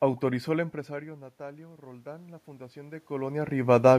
Autorizó al empresario Natalio Roldán la fundación de Colonia Rivadavia